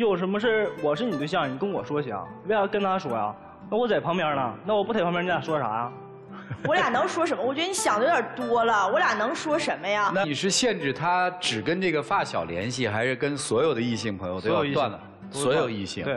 有什么事，我是你对象，你跟我说行，为啥跟他说呀？那我在旁边呢，那我不在旁边，你俩说啥呀？我俩能说什么？我觉得你想的有点多了。我俩能说什么呀？那你是限制他只跟这个发小联系，还是跟所有的异性朋友都要断了？所有异性对